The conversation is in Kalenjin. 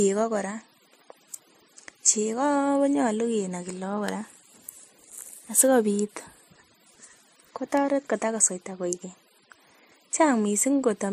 chego kora. Chego konyolu kinagi lagok kora sikobit kotoret kotakosweita koigeny. Chang mising